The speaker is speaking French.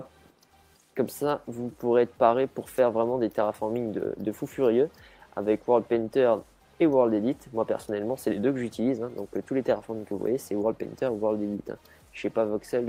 Comme ça, vous pourrez être paré pour faire vraiment des terraforming de, fou furieux avec World Painter et World Edit. Moi personnellement, c'est les deux que j'utilise. Hein. Donc tous les terraforming que vous voyez, c'est World Painter ou World Edit. Hein. Je sais pas voxel,